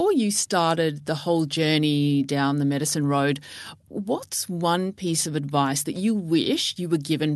you started the whole journey down the medicine road, what's one piece of advice that you wish you were given